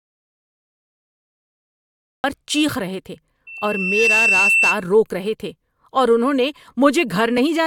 پر چیخ رہے تھے اور میرا راستہ روک رہے تھے، اور انہوں نے مجھے گھر نہیں جانے